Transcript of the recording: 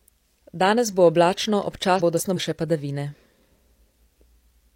Danes bo oblačno, občasno bodo še padavine.